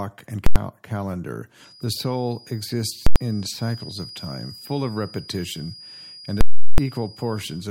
and cal- calendar. The soul exists in cycles of time, full of repetition, and it equal portions